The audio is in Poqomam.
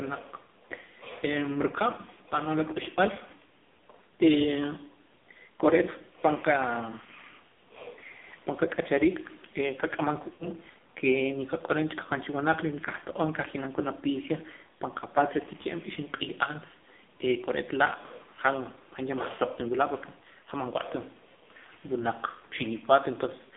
naq em rukab' panaa' la k'uxb'al e kore'eet pan qa pan qak'achariik e qak'amam qa'uub' kee niqaq'oreem ch'ahqon cha wunaq reh kan to'oom reh kah namkoon apiisia pan qapaat re'tii kiab' ixib' q'iij antes e kore'eet laa' han han mayah soq ta nwila' porque han manwa' ta wunaq chi nipaat entonces